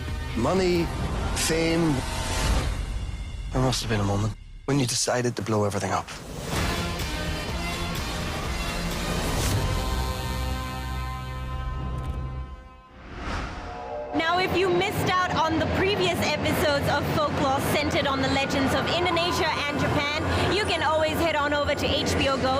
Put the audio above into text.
money, fame. There must have been a moment when you decided to blow everything up? Now, if you missed out on the previous episodes of Folklore centered on the legends of Indonesia and Japan, you can always head on over to HBO Go